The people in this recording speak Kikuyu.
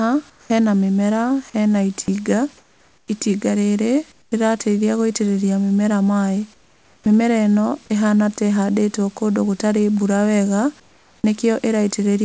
hena mĩmera, hena itinga. Itinga rĩrĩ rĩrateithia gũitĩrĩria mĩmera maĩ. Mĩmera ĩno ĩhana ta ĩhandĩtwo kũndũ gũtarĩ mbura wega nĩkĩo ĩraitĩrĩrio